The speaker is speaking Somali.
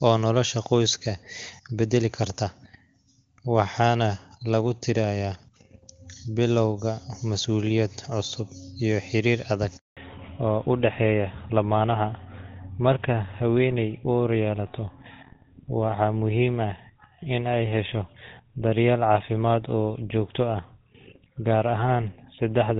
waxaan lagu tiraya biloowga masuuliyad cusub, waxaa muhiim ah inaay hesho daryeel fican,